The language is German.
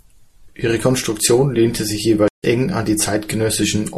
Ihre Konstruktion lehnte sich jeweils eng an die zeitgenössischen